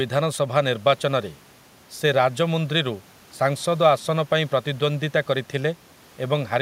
ବିଧାନସଭା ନିର୍ବାଚନରେ ସେ ରାଜମୁନ୍ଦ୍ରିରୁ ସାଂସଦ ଆସନ ପାଇଁ ପ୍ରତିଦ୍ୱନ୍ଦ୍ୱିତା କରିଥିଲେ ଏବଂ